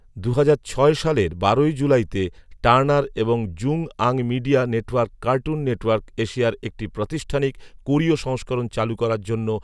দু'হাজার ছয় সালের বারোই জুলাইতে টার্নার এবং জুংআং মিডিয়া নেটওয়ার্ক কার্টুন নেটওয়ার্ক এশিয়ার একটি প্রাতিষ্ঠানিক কোরীয় সংস্করণ চালু করার জন্য